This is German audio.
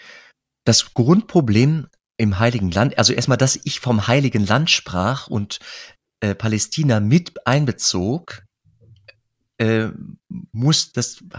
das Grundproblem im Heiligen Land, also erstmal, dass ich vom Heiligen Land sprach und äh, Palästina mit einbezog, äh, muss, das